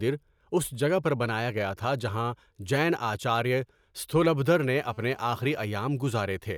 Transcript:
اس جگہ پر بنایا گیا تھا جہاں جین آچاریہ استھولبھدر نے اپنے آخری ایام گزارے تھے۔